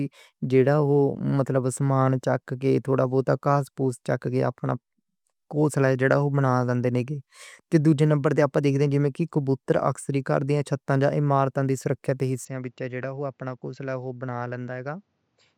کبوتر اکثر کار دیاں تھاواں تے اپنا کوسلا بناؤندے نے جتھے اوہ نوں سوکھا لگے۔